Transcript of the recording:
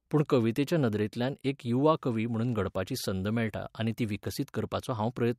पूण कवितेच्या नदरेंतल्यान एक युवा कवी म्हणून घडपाची संद मेळटा आनी ती विकसीत करपाचो हांव प्रयत्न